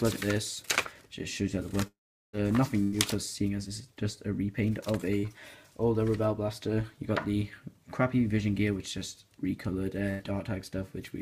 look at this. Just shows you how to work blaster. Nothing new because seeing as this is just a repaint of a older Rebelle blaster. You got the crappy vision gear, which just recolored uh, dart tag stuff, which we